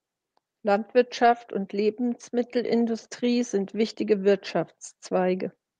Landwirtschaft und Lebensmittelindustrie sind wichtige Wirtschaftszweige.